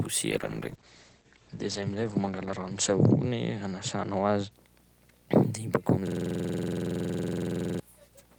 poussièrany regny, de zay am'zay vao mangala ranon-tsavony hanasanao azy, de iny bakeo amizay